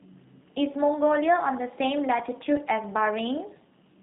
IS Mongolia on The same latitude as Bahrain